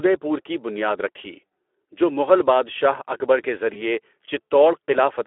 پور کی بنیاد رکھی، جو مغل بادشاہ اکبر کے ذریعے چتور قلعہ فتح